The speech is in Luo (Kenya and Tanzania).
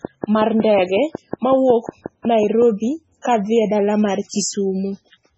mar ndege mawuok Nairobi kadhie dala mar Kisumo